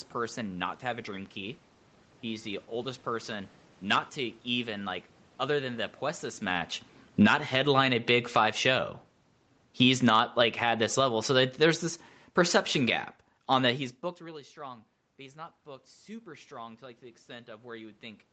person not to have a dream key. He's the oldest person not to even like other than the Puestas match, not headline a big five show. He's not like had this level. So there's this perception gap on that he's booked really strong, but he's not booked super strong to like the extent of where you would think